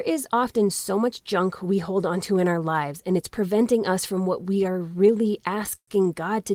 is often so much junk we hold onto in our lives, and it's preventing us from what we are really asking God to